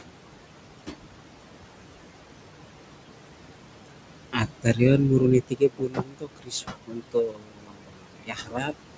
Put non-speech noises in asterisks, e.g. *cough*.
*noise* Ah, tari an murun itik ep bon'ot- in- toh iahrat.